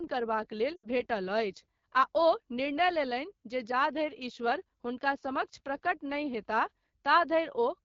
करबाक लेल भेटल अछि आ ओ निर्णय लेलनि जे जा धरि ईश्वर हुनका समक्ष प्रकट नहि हेताह, ता धरि वो